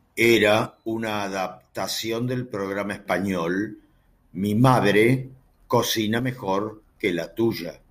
Era una adaptación del programa español Mi madre cocina mejor que la tuya.